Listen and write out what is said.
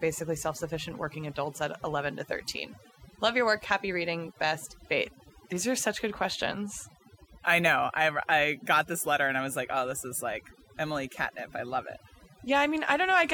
basically self-sufficient working adults at 11 to 13 love your work happy reading best faith these are such good questions i know i i got this letter and i was like oh this is like emily catnip i love it yeah i mean i don't know i